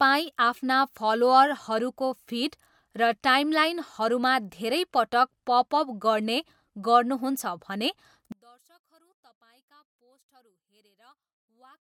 तपाईँ आफ्ना फलोअरहरूको फिड र टाइमलाइनहरूमा धेरै पटक पपअप गर्ने गर्नुहुन्छ भने दर्शकहरू तपाईँका पोस्टहरू हेरेर वाक्क